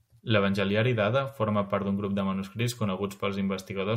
L'Evangeliari d'Ada forma part d'un grup de manuscrits coneguts pels investigadors